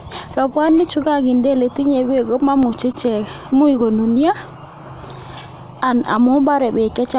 robwoni chuu kukonkinde eletinye beek ko momuche icheek imuch kununiot amun bore beek chechang